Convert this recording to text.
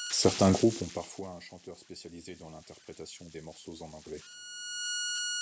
Certains groupes ont parfois un chanteur spécialisé dans l'interprétation des morceaux en anglais.